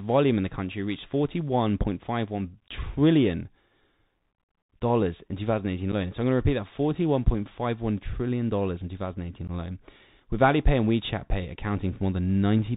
volume in the country reached 41.51 trillion dollars in 2018 alone. So, I'm going to repeat that: 41.51 trillion dollars in 2018 alone, with Alipay and WeChat Pay accounting for more than 90%